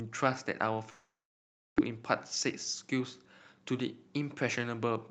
trust that our fellow will impart said skills to the impressionable